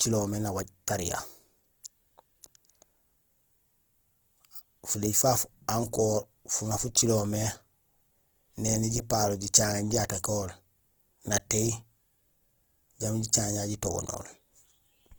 fucilo mé nawaaj tariya; fulééj fafu encore fo nak fucilo mé néni jipaal jicaŋéén ji attaqué ool natéy jambi jicaŋéén jaju jitogoñool.